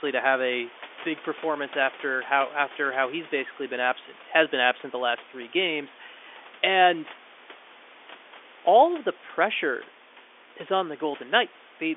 to have a big performance after how after how he's basically been absent has been absent the last three games and all of the pressure is on the Golden Knights. The,